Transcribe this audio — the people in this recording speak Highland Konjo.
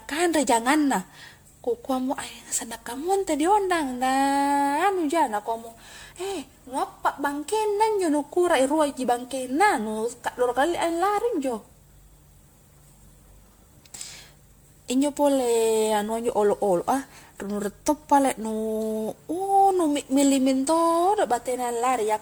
kanre jangang na, ku kua mo na sanna kamua intu niondang na anuja, nakua mo nu appa bangkeng na injo nu kurek rua ji bangkengna, nu kaddoro kalilli allari injo, injo pole anua injo olo-olo a, ru nurek to pale nu, nu mikmili mentodo batena lari,